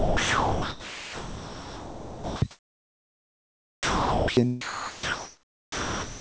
oselokore chien